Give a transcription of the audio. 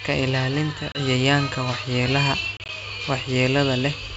Ka ilaalinta cayayaanka waxyeelada leh ayaa muhiim u ah koritaanka dalagyada caafimaadka qaba.